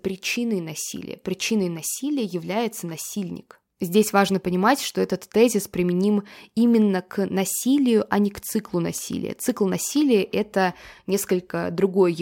причиной насилия. Причиной насилия является насильник. Здесь важно понимать, что этот тезис применим именно к насилию, а не к циклу насилия. Цикл насилия — это несколько другое